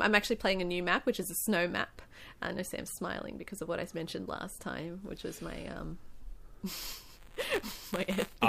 I'm actually playing a new map, which is a snow map. I know Sam's smiling because of what I mentioned last time, which was my um, my